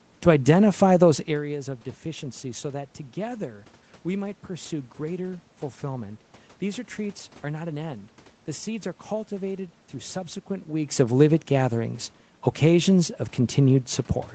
to identify those areas of deficiency so that together we might pursue greater fulfillment. These retreats are not an end. The seeds are cultivated through subsequent weeks of Live It gatherings occasions of continued support.